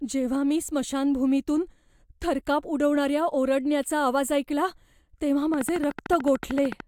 जेव्हा मी स्मशानभूमीतून थरकाप उडवणाऱ्या ओरडण्याचा आवाज ऐकला तेव्हा माझे रक्त गोठले.